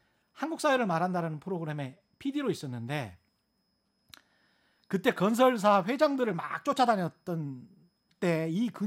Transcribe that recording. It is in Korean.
한국 사회를 말한다라는 프로그램에 PD로 있었는데 그때 건설사 회장들을 막 쫓아다녔던 때 이